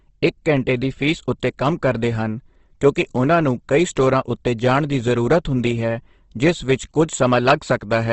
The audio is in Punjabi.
ਇੱਕ ਘੰਟੇ ਦੀ ਫੀਸ ਉੱਤੇ ਕੰਮ ਕਰਦੇ ਹਨ ਕਿਉਂਕਿ ਉਨ੍ਹਾਂ ਨੂੰ ਕਈ ਸਟੋਰਾਂ ਉੱਤੇ ਜਾਣ ਦੀ ਜ਼ਰੂਰਤ ਹੁੰਦੀ ਹੈ ਜਿਸ ਵਿੱਚ ਕੁਝ ਸਮਾਂ ਲੱਗ ਸਕਦਾ